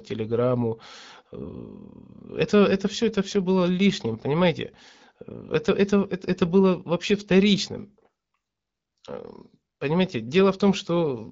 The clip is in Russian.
Телеграму. Э, это, это все это все было лишним, понимаете? Э, это, это, это, это было вообще вторичным. Э, понимаете, дело в том, что